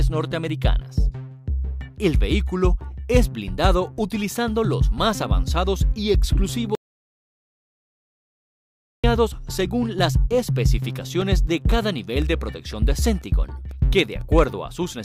norteamericanas. El vehículo es blindado utilizando los más avanzados y exclusivos diseñados según las especificaciones de cada nivel de protección de Centigon, que de acuerdo a sus